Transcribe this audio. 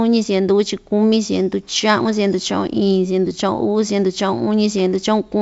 uñi, siendu uchi kumi, siendu cha'un, siendu cha'un iin, siendu cha'un uu, siendu cha'un uñi, siendu cha'un